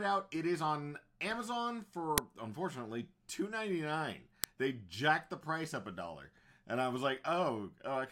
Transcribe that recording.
out. It is on Amazon for unfortunately two ninety nine. They jacked the price up a dollar. And I was like, oh, oh, I could